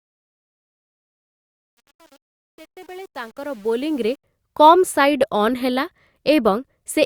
ଯେତେବେଳେ ସେ ପରିପକ୍କତା ହାସଲ କଲେ, ସେତେବେଳେ ତାଙ୍କର ବୋଲିଂରେ କମ୍‌ ସାଇଡ୍‌ ଅନ୍‌ ହେଲା ଏବଂ ସେ